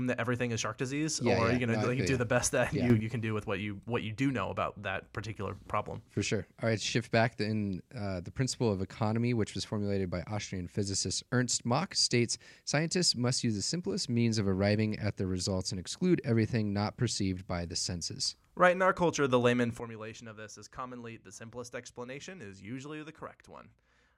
that everything is shark disease, yeah, or are you going to no, like, do the best that yeah. you, you can do with what you what you do know about that particular problem? For sure. All right, shift back. In uh, the principle of economy, which was formulated by Austrian physicist Ernst Mach, states scientists must use the simplest means of arriving at their results and exclude everything not perceived by the senses. Right in our culture, the layman formulation of this is commonly the simplest explanation is usually the correct one.